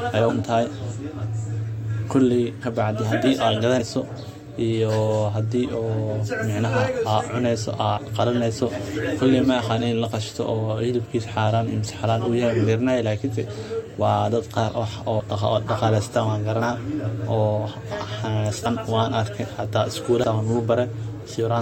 ayey bahantahay koley bacdi hada gadhaneyso iyo hadii aa cuneyso koley magaranayi in aalaqasho oo hilibkisa u xaran yahay waa dad qar oo daqalestan wan arke hata isgulatka waa lagu bare sawirantodha